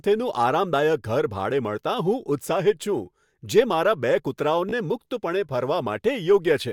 સાથેનું આરામદાયક ઘર ભાડે મળતાં હું ઉત્સાહિત છું, જે મારા બે કૂતરાઓને મુક્તપણે ફરવા માટે યોગ્ય છે.